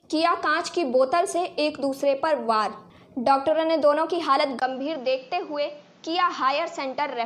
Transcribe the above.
किया कांच की बोतल से एक दूसरे पर वार डॉक्टरों ने दोनों की हालत गंभीर देखते हुए किया हायर सेंटर